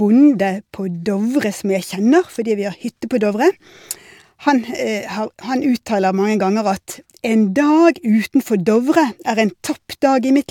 bonde på Dovre som jeg kjenner fordi vi har hytte på Dovre, han har han uttaler mange ganger at En dag utenfor Dovre er en tapt dag i mitt